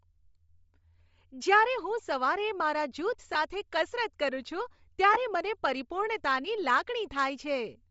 જ્યારે હું સવારે મારા જૂથ સાથે કસરત કરું છું, ત્યારે મને પરિપૂર્ણતાની લાગણી થાય છે.